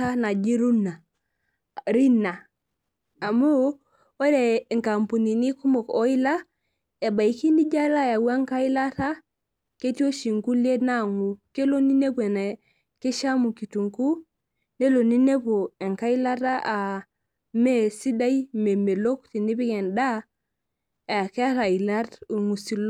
naji runa rina amu ore nkampunini kumok oila ebaki nilo ayau enkai ilata ketii oshibnkulie nangu kelo ninepu kishamu kitunguu nelo ninepu enkai ilata na mesidai memelok tenipik endaa keeta iilat irngusilo